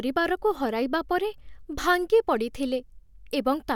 ପରିବାରକୁ ହରାଇବା ପରେ ଭାଙ୍ଗିପଡ଼ିଥିଲେ ଏବଂ